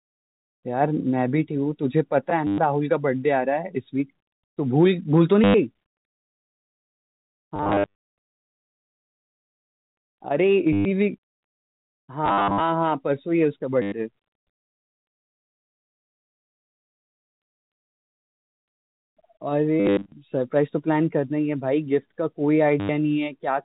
यार मैं भी ठीक हूँ तुझे पता है राहुल का बर्थडे आ रहा है इस वीक तू भूल भूल तो नहीं गई हाँ अरे इसी वीक हाँ हाँ हाँ परसों ही है उसका बर्थडे अरे सरप्राइज तो प्लान करना ही है भाई गिफ्ट का कोई आइडिया नहीं है क्या